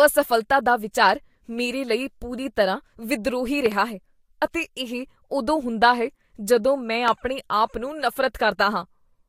ਅਸਫ਼ਲਤਾ ਦਾ ਵਿਚਾਰ ਮੇਰੇ ਲਈ ਪੂਰੀ ਤਰ੍ਹਾਂ ਵਿਦਰੋਹੀ ਰਿਹਾ ਹੈ ਅਤੇ ਇਹ ਉਦੋਂ ਹੁੰਦਾ ਹੈ ਜਦੋਂ ਮੈਂ ਆਪਣੇ ਆਪ ਨੂੰ ਨਫ਼ਰਤ ਕਰਦਾ ਹਾਂ।